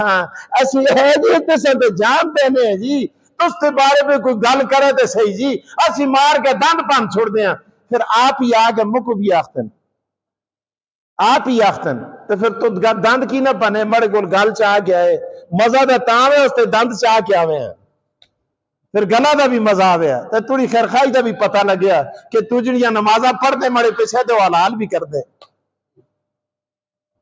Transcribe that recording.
खां असी है जी असं तो जान पहने जी तुस तो बारे में कोई गल करे तो सही जी असी मार के दंद भन छोड़ते हैं फिर आप ही आके मुक भी आखदन आप ही आखदन तो फिर तुम दंद की ना पाने मेरे को गल च आ गया मजा तो ता उस दंद चाह के आवे हैं फिर गला का भी मजा आया तो थोड़ी खैरखाई का भी पता लग गया कि तू जड़िया नमाजा पढ़ते माड़े पिछे तो हलाल भी कर दे